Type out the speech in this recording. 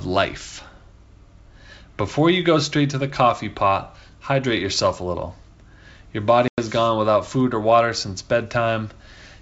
Life. Before you go straight to the coffee pot, hydrate yourself a little. Your body has gone without food or water since bedtime.